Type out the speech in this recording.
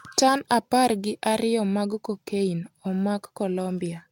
Tan apar gi ariyo mag cocaine omak Colombia